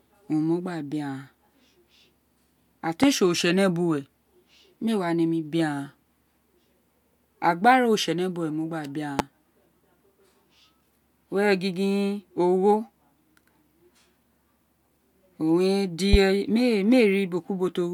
owun m̃o gba bí aghan ira ti ee ts nebuwe mí éè wa nẽ mí bi aghan agbara oritsenẽ buwe owun mo gba bí aghan were gin gin ogho ogho wérè gin gin ogho ogho dí ireye mi éè rí ubo ku ubo ti ogho